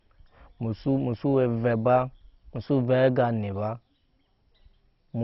musu we ovɛp ba musu vɛp aa anit ba mu